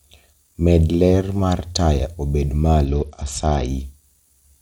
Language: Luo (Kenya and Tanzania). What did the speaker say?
Med ler mar taya obed malo asayi